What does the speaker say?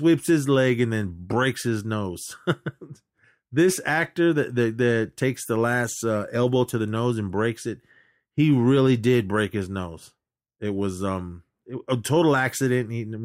sweeps his leg and then breaks his nose. this actor that, that, that takes the last uh, elbow to the nose and breaks it, he really did break his nose. It was um a total accident. He, I